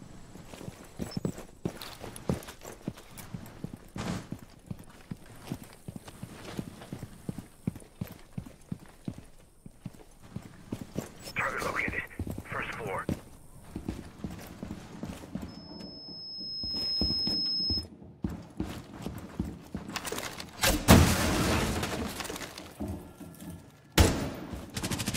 Target located. First floor.